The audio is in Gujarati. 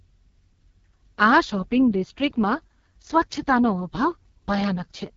આ શોપિંગ ડિસ્ટ્રિક્ટમાં સ્વચ્છતાનો અભાવ ભયાનક છે.